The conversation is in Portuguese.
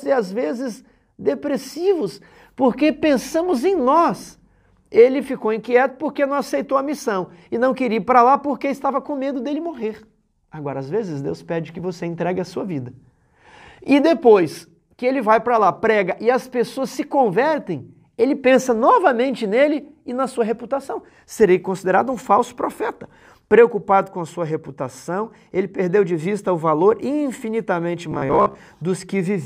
e às vezes depressivos, porque pensamos em nós. Ele ficou inquieto porque não aceitou a missão e não queria ir para lá porque estava com medo dele morrer. Agora, às vezes, Deus pede que você entregue a sua vida. E depois, que ele vai para lá, prega e as pessoas se convertem, ele pensa novamente nele e na sua reputação. Serei considerado um falso profeta. Preocupado com a sua reputação, ele perdeu de vista o valor infinitamente maior dos que viviam